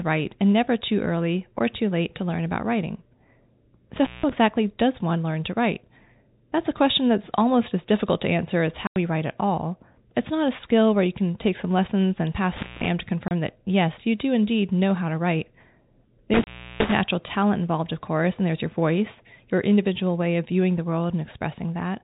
write, and never too early or too late to learn about writing. So, exactly does one learn to write? That's a question that's almost as difficult to answer as how you write at all. It's not a skill where you can take some lessons and pass exam to confirm that, yes, you do indeed know how to write. natural talent involved, of course, and there's your voice, your individual way of viewing the world and expressing that.